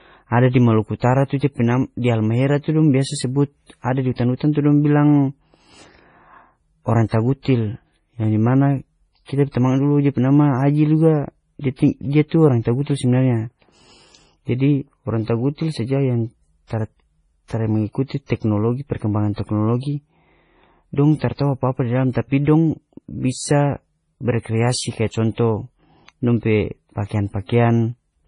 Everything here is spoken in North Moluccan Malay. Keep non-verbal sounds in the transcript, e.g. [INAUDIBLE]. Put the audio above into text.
ada di maluku utara tu dia pe nama di halmahera tu dong biasa sebut ada di hutan-hutan tu dong bilang [NOISE] orang tagutil yang di mana kita pe tamang dulu dia pe nama aji juga dia [HESITATION] dia tu orang tagutil sebenarnya jadi orang tagutil saja yang tara tara mengikuti teknologi perkembangan teknologi dong taratau apa-apa di dalam tapi dong bisa berkreasi kaya conto dong pe pakean-pakean.